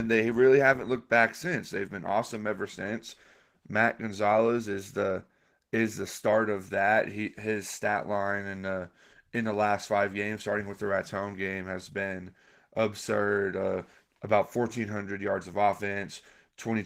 they really haven't looked back since. They've been awesome ever since. Matt Gonzalez is the is the start of that. He his stat line in the in the last five games, starting with the Rats home game, has been absurd. Uh, about 1,400 yards of offense, 22